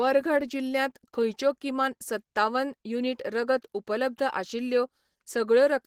बरगढ़ जिल्ल्यांत खंयच्यो किमान सत्तावन युनिट रगत उपलब्ध आशिल्ल्यो सगळ्यो